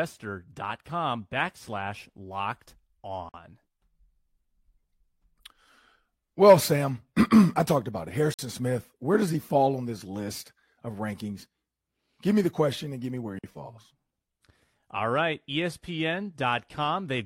sportscardinvestor.com backslash locked on. Well, Sam, I talked about it. Harrison Smith, where does he fall on this list of rankings? Give me the question and give me where he falls. All right, ESPN.com. They've